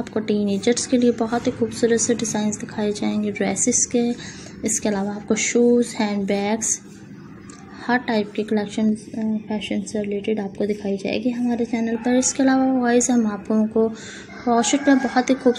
आपको टीन के लिए बहुत ही खूबसूरत से डिज़ाइन दिखाए जाएंगे ड्रेसेस के इसके अलावा आपको शूज़ हैंड बैग्स हर टाइप के कलेक्शन फैशन से रिलेटेड आपको दिखाई जाएगी हमारे चैनल पर इसके अलावा वाइज हम आपको लोगों को में बहुत ही